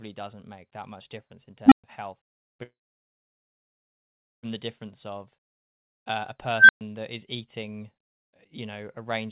doesn't make that much difference in terms of health. But the difference of uh, a person that is eating, you know, a range